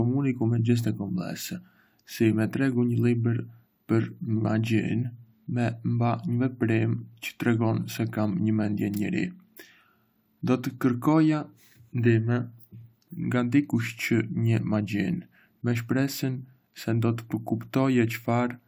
komuniku me gjeste komplekse, si me tregu një libër për magjinë o me ba një veprim çë tregon se kam një mendje njëríe. Do të kërkoja ndihmë nga dikush çë njeh magjinë, me shpresën se do të kuptojë çfarë